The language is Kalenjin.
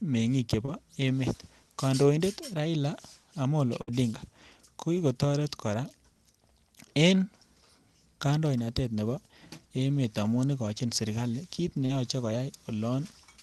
meng'ik chepo emet kandoindet Raila Amolo odinga kokikotoret kora en kandoinatet nepo emet amun ikochin serikali kit neyo koya olon